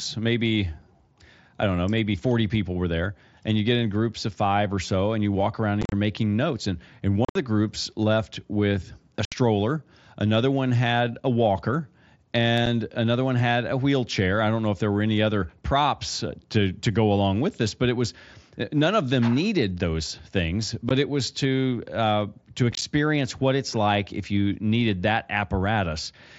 maybe I don't know, maybe 40 people were there, and you get in groups of 5 or so and you walk around and you're making notes and and one of the groups left with a stroller, another one had a walker, and another one had a wheelchair. I don't know if there were any other props uh, to to go along with this, but it was None of them needed those things, but it was to uh, to experience what it's like if you needed that apparatus.